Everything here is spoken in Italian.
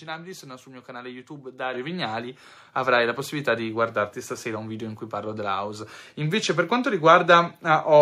immaginabili. Se no, sul mio canale YouTube Dario Vignali avrai la possibilità di guardarti stasera un video in cui parlo della House. Invece, per quanto riguarda uh,